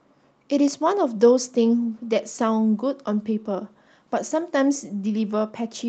it is one of those thing that sound good on paper but sometimes deliver patchy